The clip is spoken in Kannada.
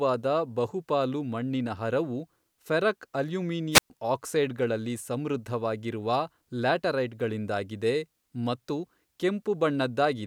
ಗೋವಾದ ಬಹುಪಾಲು ಮಣ್ಣಿನ ಹರವು ಫೆರಕ್ ಅಲ್ಯೂಮಿನಿಯಂ ಆಕ್ಸೈಡ್ಗಳಲ್ಲಿ ಸಮೃದ್ಧವಾಗಿರುವ ಲ್ಯಾಟರೈಟ್ಗಳಿಂದಾಗಿದೆ ಮತ್ತು ಕೆಂಪು ಬಣ್ಣದ್ದಾಗಿದೆ.